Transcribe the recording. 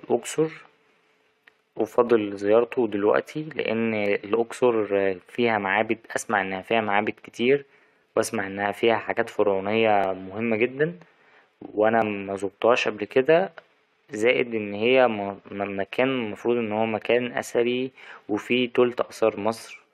الأقصر، أفضل زيارته دلوقتي ، لأن الأقصر فيها معابد أسمع إنها فيها معابد كتير وأسمع إنها فيها حاجات فرعونية مهمة جدا وأنا مزورتهاش قبل كده زائد إن هي ماـ ماـ مكان المفروض إن هو مكان أثري وفيه تلت آثار مصر